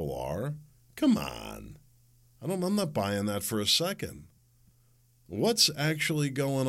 are? Come on. I don't I'm not buying that for a second. What's actually going